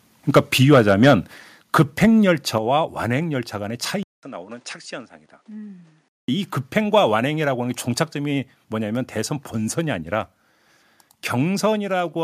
그러니까 비유하자면 급행열차와 완행열차 간의 차이에서 나오는 착시현상이다. 음. 근데 이 급행과 완행이라고 하는 게 종착점이 뭐냐면 대선 본선이 아니라 경선이라고